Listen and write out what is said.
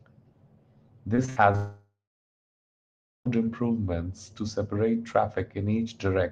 This has improvements to separate traffic in each